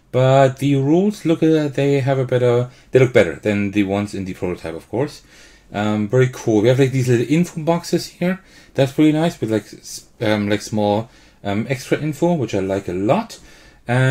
but the rules look uh, they have a better they look better than the ones in the prototype, of course. Um, very cool. We have like these little info boxes here. That's pretty nice with like um, like small um, extra info, which I like a lot.